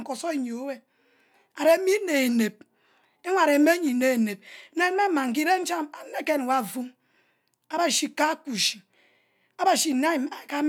osoil iyio enwe aremeh inep-inep, enwa arem-meh inep-inep. nne mmeh mah wor anegen woe afu abbe ashi ka-ke ushi, abbe ashi hlge